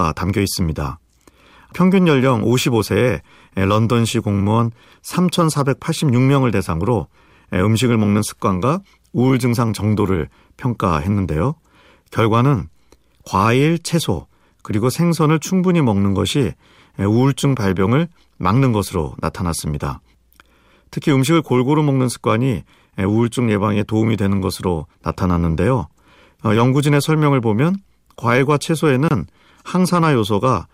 담겨 있습니다. 평균 연령 55세에 런던시 공무원 3,486명을 대상으로 음식을 먹는 습관과 우울 증상 정도를 평가했는데요. 결과는 과일, 채소, 그리고 생선을 충분히 먹는 것이 우울증 발병을 막는 것으로 나타났습니다. 특히 음식을 골고루 먹는 습관이 우울증 예방에 도움이 되는 것으로 나타났는데요. 연구진의 어, 설명을 보면 과일과 채소에는 항산화 요소가